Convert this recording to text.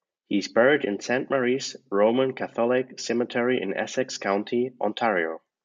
He is buried in Saint Mary's Roman Catholic Cemetery in Essex County, Ontario.